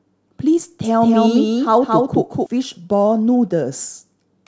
please tell me how to cook fish ball noodles